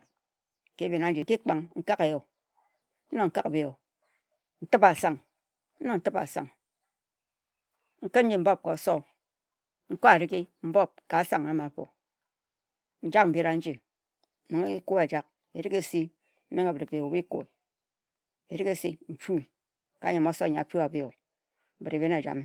a-kut, n-tip asang n-nok n-tip asang, nko a-righi m-bup n-tam ka oso. Bi-kua bi-jak erig esi ka nyam-oso nyi a-fua bi yu, nfiu. Ehbin ejame.